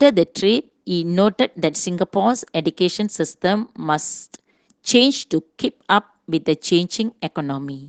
the trip he noted that Singapore's education system must change to keep up with the changing economy